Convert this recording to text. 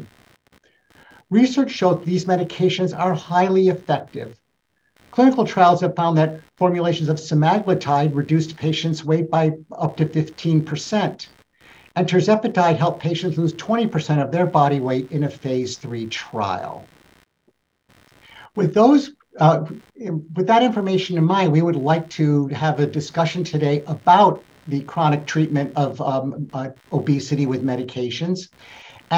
Research showed these medications are highly effective. Clinical trials have found that formulations of semaglutide reduced patients' weight by up to 15%, and tirzepatide helped patients lose 20% of their body weight in a phase three trial. With those uh, with that information in mind, we would like to have a discussion today about the chronic treatment of um, uh, obesity with medications